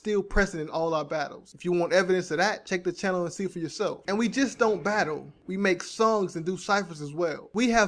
still present in all our battles. If you want evidence of that, check the channel and see for yourself. And we just don't battle. We make songs and do ciphers as well. We have